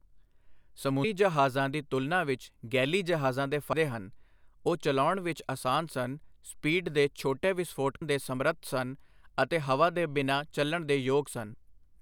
ਸਮੁੰਦਰੀ ਜਹਾਜ਼ਾਂ ਦੀ ਤੁਲਨਾ ਵਿੱਚ ਗੈਲੀ ਜਹਾਜ਼ਾਂ ਦੇ ਫਾਇਦੇ ਹਨਃ ਉਹ ਚਲਾਉਣ ਵਿੱਚ ਅਸਾਨ ਸਨ, ਸਪੀਡ ਦੇ ਛੋਟੇ ਵਿਸਫੋਟ ਦੇ ਸਮਰੱਥ ਸਨ ਅਤੇ ਹਵਾ ਦੇ ਬਿਨਾਂ ਚਲਣ ਦੇ ਯੋਗ ਸਨ।